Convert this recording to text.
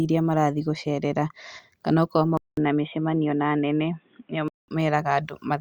iria marathiĩ gũcerera, kana okorwo mauma na mĩcemanio na anene, nĩo meraga andũ